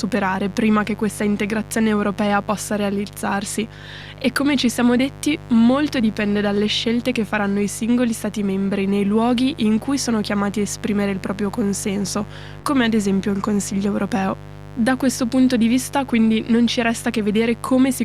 superare prima che questa integrazione europea possa realizzarsi e come ci siamo detti molto dipende dalle scelte che faranno i singoli Stati membri nei luoghi in cui sono chiamati a esprimere il proprio consenso, come ad esempio il Consiglio europeo. Da questo punto di vista, quindi, non ci resta che vedere come si